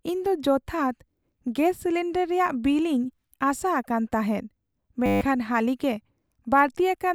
ᱤᱧ ᱫᱚ ᱡᱚᱛᱷᱟᱛ ᱜᱮᱥ ᱥᱤᱞᱤᱱᱰᱟᱨ ᱨᱮᱭᱟᱜ ᱵᱤᱞ ᱤᱧ ᱟᱥᱟ ᱟᱠᱟᱱ ᱛᱟᱦᱮᱫ, ᱢᱮᱱᱠᱷᱟᱱ ᱦᱟᱹᱞᱤ ᱜᱮ ᱵᱟᱹᱲᱛᱤ ᱟᱠᱟᱱ